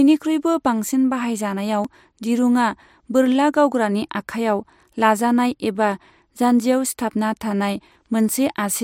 बयनिख्रुयबो बांसिन बाहायजानायाव दिरुङा बोरला गावग्रानि आखायाव लाजानाय एबा जानजियाव सिथाबना थानाय मोनसे